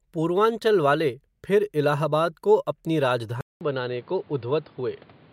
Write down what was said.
पूर्वांचल वाले, फिर इलाहाबाद को अपनी राजधानी बनाने को उध्वत हुए